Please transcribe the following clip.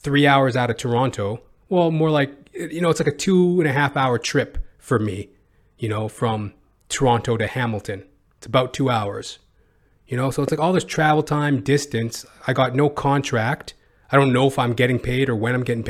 three hours out of Toronto. Well, more like, you know, it's like a two and a half hour trip for me, you know, from Toronto to Hamilton. It's about two hours, you know, so it's like all this travel time, distance. I got no contract I don't know if I'm getting paid or when I'm getting